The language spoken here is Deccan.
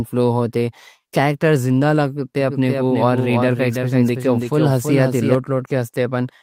فلو ہوتے، کریکٹر زندہ لگتے اپنے کو اور ریڈر کا ایکسپریشن دیکھے فل ہنسی آتی. لوٹ لوٹ کے ہنستے اپن،